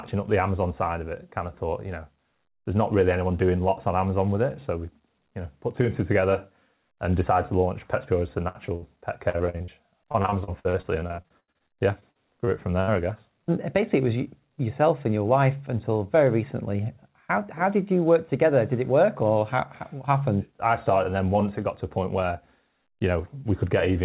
matching up the Amazon side of it, kind of thought you know there's not really anyone doing lots on Amazon with it. So we, you know, put two and two together and decided to launch Pets Pure as the natural pet care range on Amazon firstly, and then yeah, grew it from there, I guess. basically, it was you, yourself and your wife until very recently. How, how did you work together? Did it work, or how, how what happened? I started, and then once it got to a point where you know we could get Evie